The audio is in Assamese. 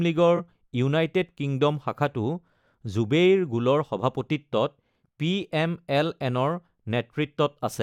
লীগৰ ইউনাইটেড কিংডম শাখাটো জুবেইৰ গুলৰ সভাপতিত্বত, পিএমএল-এনৰ নেতৃত্বত আছে।